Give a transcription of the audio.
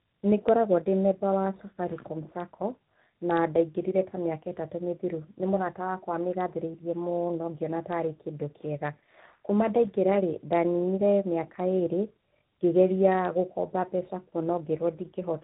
Nĩ ngoragwo ndĩ member wa Safaricom Sacco na ndaingĩrire ta mĩaka ĩtatũ mĩthiru, nĩ mũrata wakwa wa mĩgathĩrĩirie mũno ngĩona tarĩkĩndũ kĩega, kuma ndaingĩra rĩ ndaninire mĩaka ĩrĩ ngĩgeria gũkomba mbeca kuo no ngĩrwo ndingĩhota